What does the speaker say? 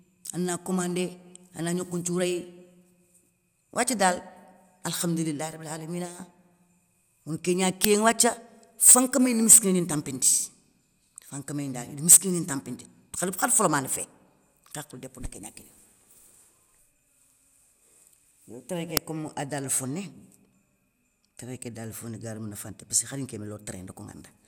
ana komandé, ana gnokou nthiou réy, wathie dal alkhamdoulilay rabil alamina, ona kégna kiyé ŋa wathia, fankama ni na misskinani ntampindi, fankama ni dal ida misskinani ntampindi, khada folamané fé, nhakhilou dépou nda kégna kini ŋa. Yo train kom adala foné, train ké dala foné garé mounafa ntey passkeu khari nké yimé lo train nda konŋa nda